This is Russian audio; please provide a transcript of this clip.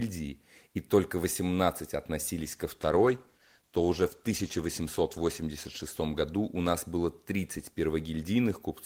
гильдии, и только 18 относились ко второй, то уже в 1886 году у нас было 30 первогильдийных купцов